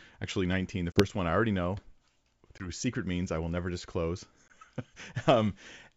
actually 19. The first one I already know through secret means I will never disclose. um,